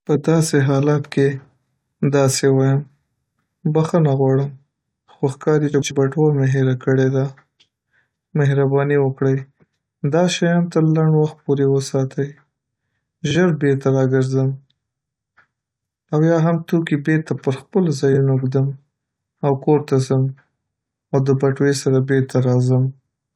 په داسي حالات کې داسي وایم: بخښنه غواړم، خو ښکاري چې بټوه مې هیره کړې ده. مهرباني وکړئ دا شیان تر لنډ وخت پورې وساتئ، ژر بیرته راځم او یا هم توکي بیرته پر خپلو ځایونو اږدم او کور ته ځم او د بټوي سره بیرته راځم.